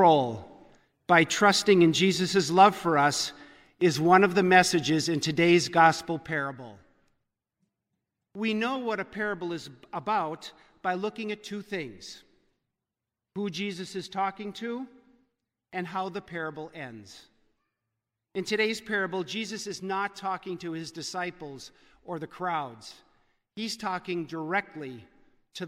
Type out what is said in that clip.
control by trusting in Jesus' love for us is one of the messages in today's gospel parable. We know what a parable is about by looking at two things who Jesus is talking to and how the parable ends. In today's parable, Jesus is not talking to his disciples or the crowds, he's talking directly to